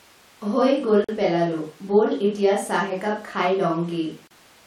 হৈ গল পেলালোঁ বল এতিয়া চাহ একাপ খাই লওঁঙগেই